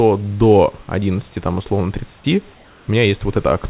до 11, там, условно, 30 у меня есть вот это